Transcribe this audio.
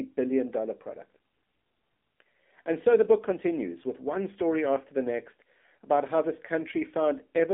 billion dollar product. And so the book continues with one story after the next about how this country found ever